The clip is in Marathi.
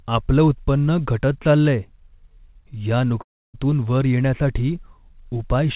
आपलं उत्पन्न घटत चाललंय! या नुकसानातून वर येण्यासाठी उपाय